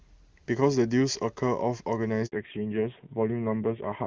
because the deals occur off organised exchanges volume numbers are hard